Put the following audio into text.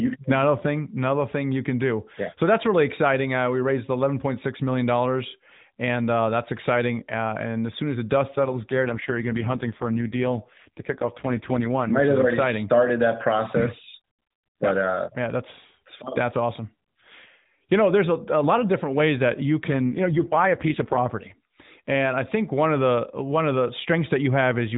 can another thing another thing you can do. Yeah. So that's really exciting. Uh, we raised eleven point six million dollars, and uh, that's exciting. Uh, and as soon as the dust settles, Garrett, I'm sure you're going to be hunting for a new deal to kick off 2021, which is exciting. Started that process, but yeah, uh, yeah that's that's awesome you know, there's a, a lot of different ways that you can, you know, you buy a piece of property. And I think one of the one of the strengths that you have is you